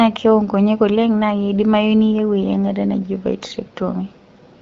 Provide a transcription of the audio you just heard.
kewo nkonyek oleng' naa keidimayu niyieu eyiangata naji vitrectomy.